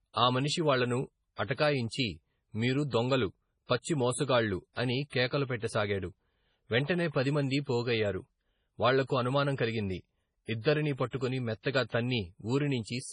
ఆ మనిషి వాళ్లను అటకాయించి, మీరు దొంగలు పచ్చిమోసగాళ్లు, అని కేకలు పెట్టసాగాడు వెంటనే పదిమందీ పోగయ్యారు వాళ్లకు అనుమానం కలిగింది, ఇద్దరినీ పట్టుకుని మెత్తగా తన్ని ఊరినించి